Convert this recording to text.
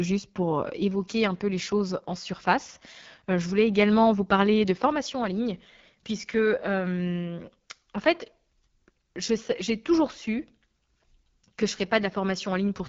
juste pour euh, évoquer un peu les choses en surface. Euh, je voulais également vous parler de formation en ligne, puisque euh, en fait, j'ai toujours su que je ne ferais pas de la formation en ligne pour